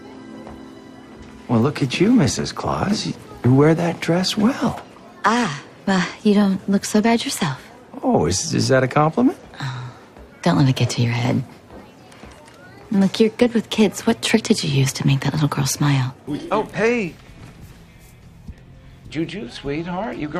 Well, look at you, Mrs. Claus. You wear that dress well. Ah, well, you don't look so bad yourself. Oh, is, is that a compliment? Oh, don't let it get to your head. Look, you're good with kids. What trick did you use to make that little girl smile? Oh, hey. Juju, sweetheart, you girls